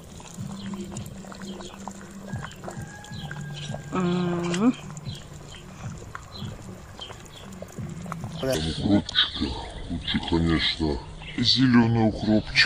Mm-hmm. Добавляем укропчика. Лучше, конечно... Зеленый укропчик.